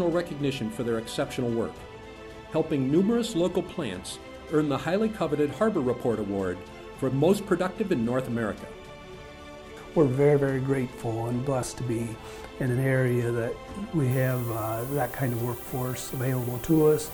recognition for their exceptional work, helping numerous local plants earn the highly coveted Harbour Report Award for most productive in North America we're very, very grateful and blessed to be in an area that we have uh, that kind of workforce available to us.